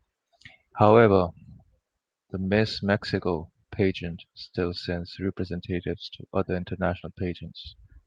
However, the "Miss Mexico" pageant still sends representatives to other international pageants.